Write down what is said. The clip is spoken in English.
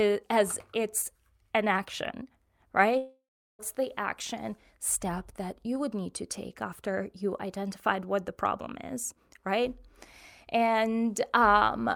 is, as it's an action, right? What's the action step that you would need to take after you identified what the problem is, right? And um,